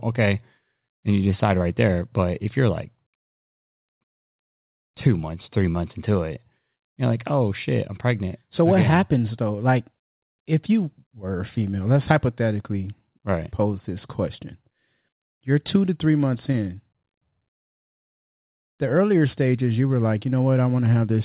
Okay. And you decide right there. But if you're like, two months, three months into it. You're like, oh shit, I'm pregnant. So what happens though? Like, if you were a female, let's hypothetically right. pose this question. You're two to three months in. The earlier stages, you were like, you know what, I want to have this